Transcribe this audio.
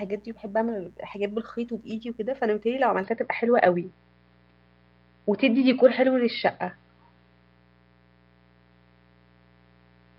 الحاجات دي وبحب أعمل حاجات بالخيط وبإيدي وكده فأنا متهيألي لو عملتها تبقى حلوة قوي وتدي ديكور حلو للشقة